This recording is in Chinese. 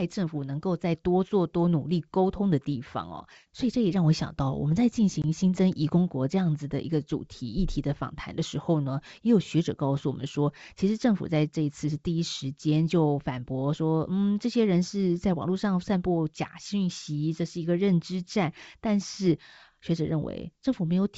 政府能够再多做多努力沟通的地方哦。所以这也让我想到，我们在进行新增移工国这样子的一个主题议题的访谈的时候呢，也有学者告诉我们说，其实政府在这一次是第一时间就反驳说，嗯，这些人是在网络上散布假讯息，这是一个认知战。但但是学者认为，政府没有